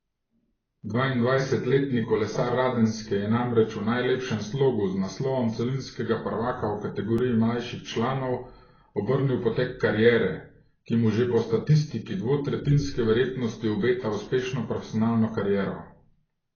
Dvaindvajsetletni kolesar Radenske je namreč v najlepšem slogu z naslovom celinskega prvaka v kategoriji mlajših članov obrnil potek kariere, ki mu že po statistiki dvotretjinske verjetnosti obeta uspešno profesionalno kariero.